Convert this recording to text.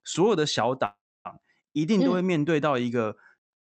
所有的小党一定都会面对到一个